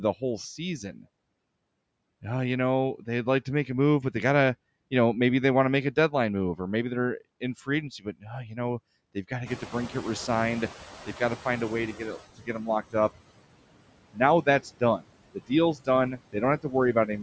the whole season. Uh, you know, they'd like to make a move, but they got to you know, maybe they want to make a deadline move or maybe they're in free agency, but no, uh, you know, they've got to get DeBrincat resigned. They've got to find a way to get it to get him locked up. Now that's done. The deal's done. They don't have to worry about